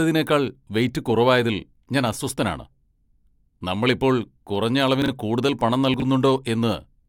മുമ്പത്തേതിനേക്കാൾ weight കുറവായതിൽ ഞാൻ അസ്വസ്ഥനാണ്. നമ്മൾ ഇപ്പോൾ കുറഞ്ഞ അളവിന് കൂടുതൽ പണം നൽകുന്നുണ്ടോ എന്ന്